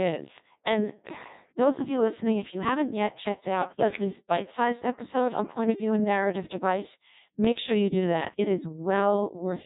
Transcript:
is. And those of you listening, if you haven't yet checked out Leslie's bite sized episode on point of view and narrative device, make sure you do that. It is well worth